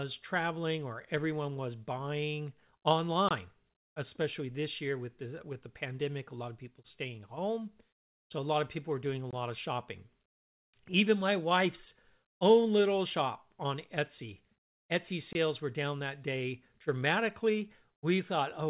traveling or everyone was buying online, especially this year with this, with the pandemic. A lot of people staying home, so a lot of people were doing a lot of shopping. Even my wife's own little shop on Etsy Etsy sales were down that day dramatically. We thought, oh,